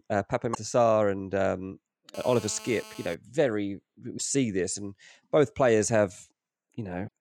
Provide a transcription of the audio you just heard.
uh, Pape Matar Sarr and um, Oliver Skipp. You know, very we see this, and both players have you know